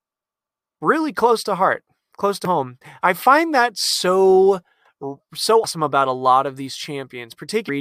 really close to heart, close to home. I find that so so awesome about a lot of these champions, particularly reading